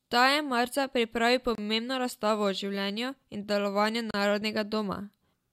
Ta je marca pripravil pomembno razstavo o življenju in delovanju Narodnega doma.